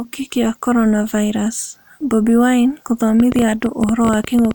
kĩa coronavirus:Bobi Wine kũthomithia andũ ũhoro wa kĩngũki